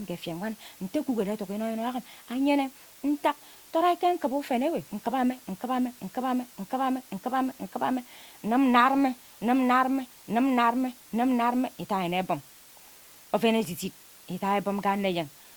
nte kugoro eduk inonoyi enyene nEa torai nte nkiba ufen ewen nkiba mme nkiba mme nkiba mme nkiba mme nkiba mme nkiba mme nkiba mme nnad mme nnad mme nnad mme idai mhe bum oven edidit itai ibum ke anno enyen